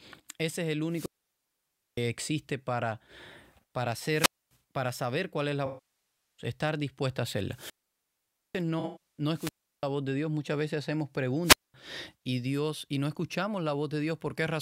ese es el existe para, para ser para saber cuál es la estar dispuesta a hacerla. no, no voz de Dios, muchas veces hacemos preguntas y Dios y no escuchamos la voz de Dios por qué